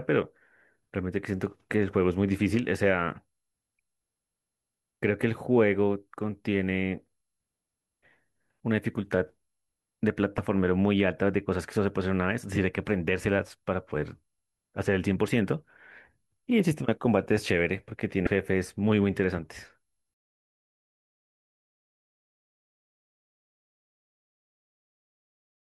pero realmente que siento que el juego es muy difícil. O sea, creo que el juego contiene una dificultad de plataformero muy altas, de cosas que solo se puede hacer una vez, es decir, hay que aprendérselas para poder hacer el cien por ciento Y el sistema de combate es chévere porque tiene jefes muy, muy interesantes.